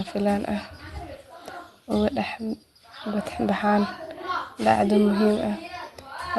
lamafilan ah ugu daxbaxan bacdu muhim ah